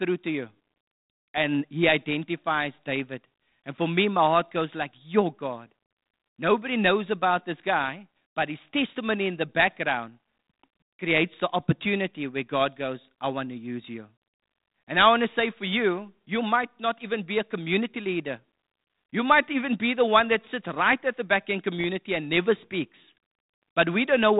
through to you. And he identifies David. And for me, my heart goes like, Your God. Nobody knows about this guy, but his testimony in the background creates the opportunity where God goes, I want to use you. And I want to say for you, you might not even be a community leader. You might even be the one that sits right at the back end community and never speaks. But we don't know